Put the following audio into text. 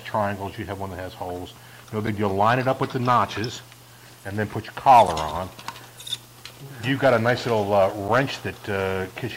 triangles, you have one that has holes. No big deal. Line it up with the notches, and then put your collar on. You've got a nice little uh, wrench that uh,